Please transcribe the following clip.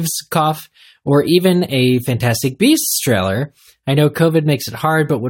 cough, or even a Fantastic Beasts trailer." I know COVID makes it hard, but would